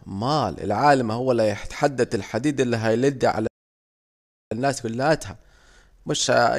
امال، العالم دي هو الي هيتحدد الحديد الي هيلد على الناس كلاتها مش اي